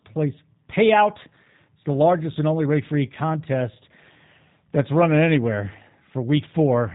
place payout. It's the largest and only rake free contest that's running anywhere for week four